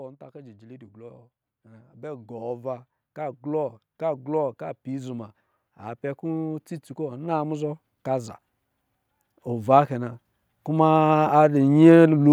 nta kɔ̄ jijili dɔ̄ gzɔ na, a bɛ gɔ va ka glɔ-kaglɔ aa pi izuma kɔ̄ cɔ̄ kɔ̄ a naa muzɔ ka za ova kɛ no